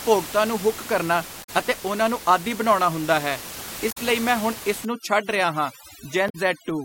ਉਪਭੋਗਤਾ ਨੂੰ ਹੁੱਕ ਕਰਨਾ ਅਤੇ ਉਨ੍ਹਾਂ ਨੂੰ ਆਦੀ ਬਣਾਉਣਾ ਹੁੰਦਾ ਹੈ, ਇਸ ਲਈ ਮੈਂ ਹੁਣ ਇਸ ਨੂੰ ਛੱਡ ਰਿਹਾ ਹਾਂ ਜੇਨ ਜ਼ੈਡ ਟੂ